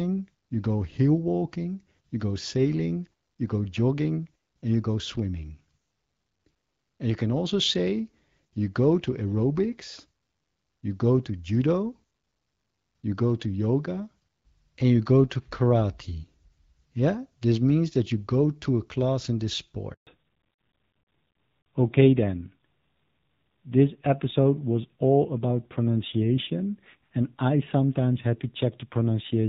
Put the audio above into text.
you go hill walking, you go sailing, you go jogging, and you go swimming. And you can also say you go to aerobics, you go to judo, you go to yoga, and you go to karate. Yeah, this means that you go to a class in this sport. Okay, then. This episode was all about pronunciation, and I sometimes had to check the pronunciation